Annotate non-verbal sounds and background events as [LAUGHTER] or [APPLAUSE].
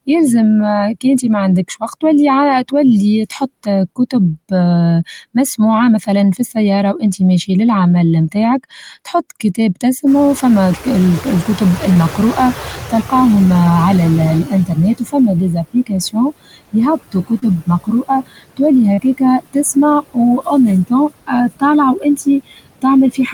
يلزم كأنت معندكش وقت تولى عا تولي تحط كتب آآ مسموعة مثلا في السيارة وأنت ماشي للعمل بتاعك تحط كتاب تسمه فما ال-الكتب المقروءة تلقاهم آآ على الإنترنت فما ديزابليكازيو يهبطو كتب مقروءة تولي هكاكا تسمع [NOISE] طالعة وأنت تعمل في حاجة